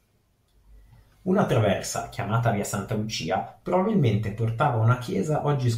Una traversa, chiamata via Santa Lucia, probabilmente portava a una chiesa oggi